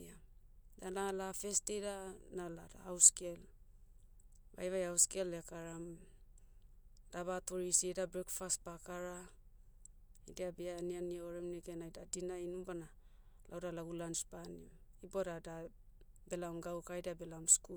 Da nala festida, nala da haus gel. Vaevae haus gel ekaram, daba toreisi eda brekfast bakara. Idia bianiani eorem negenai da dina inubana, lauda lagu lunch banim. Ibada da, belaom gaukara haidia belaom school.